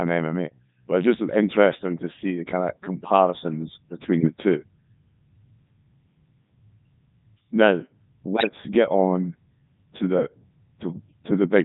and MMA. But it's just interesting to see the kind of comparisons between the two. Now, let's get on to the to, to the big